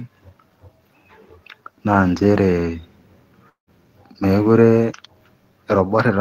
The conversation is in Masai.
naa nchere meekure etoborrita